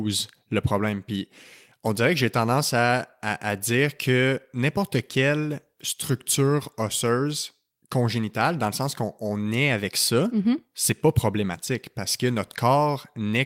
le problème? Puis on dirait que j'ai tendance à, dire que n'importe quelle structure osseuse congénitale, dans le sens qu'on est avec ça, mhm. c'est pas problématique parce que notre corps naît